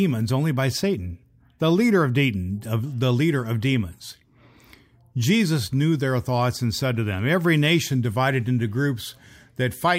demons only by Satan, the leader of, Dayton, of the leader of demons. Jesus knew their thoughts and said to them, Every nation divided into groups that fight